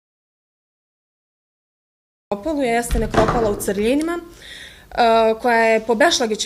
očuvan, nekropolu, jeste nekropola u Crljenima e, koja je po Bešlagićevim